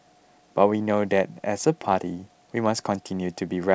but we know that as a party we must continue to be